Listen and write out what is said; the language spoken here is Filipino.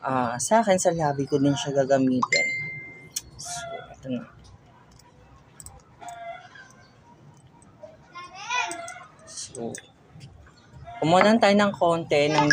uh, sa akin, sa labi ko din siya gagamitin. So, eto na. So, kumuha tayo ng konti ng